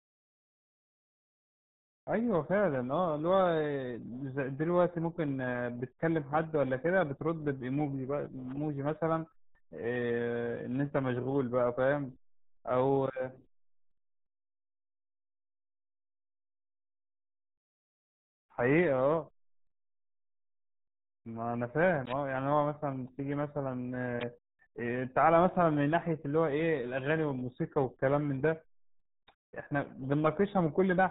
ايوه فعلا اه اللي هو ز- دلوقتي ممكن آه، بتكلم حد ولا كده بترد بايموجي بقى ايموجي مثلا آه، ان انت مشغول بقى فاهم او حقيقة اه ما انا فاهم اه يعني هو مثلا تيجي مثلا آه، آه، تعالى مثلا من ناحية اللي هو ايه الاغاني والموسيقى والكلام من ده احنا بنناقشها من كل